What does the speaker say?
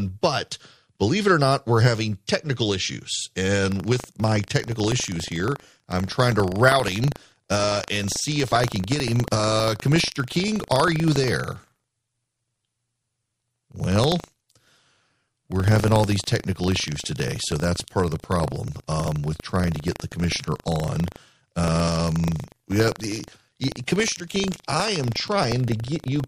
but believe it or not, we're having technical issues. And with my technical issues here, I'm trying to route him uh, and see if I can get him. Uh, Commissioner King, are you there? Well, we're having all these technical issues today. So that's part of the problem um, with trying to get the commissioner on. Um, we have the Commissioner King, I am trying to get you